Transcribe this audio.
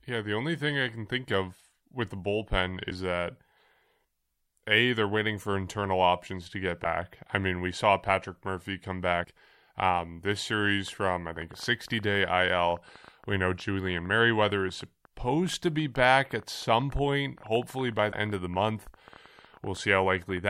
yeah, the only thing I can think of with the bullpen is that a they're waiting for internal options to get back. I mean, we saw Patrick Murphy come back um, this series from I think 60 day IL. We know Julian Merryweather is supposed to be back at some point, hopefully by the end of the month. We'll see how likely